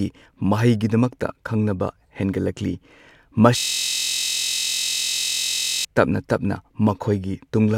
ꯃꯍꯩꯒꯤꯗꯃꯛꯇ ꯈꯪꯅꯕ ꯍꯦꯟꯒꯠꯂꯛꯂꯤ꯫ ꯃꯁꯤꯁꯤꯡ ꯇꯞꯅ ꯇꯞꯅ ꯃꯈꯣꯏꯒꯤ ꯇꯨꯡ